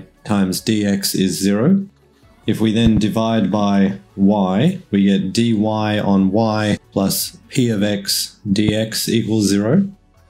times dx is zero. If we then divide by y, we get dy on y plus p of x dx equals 0.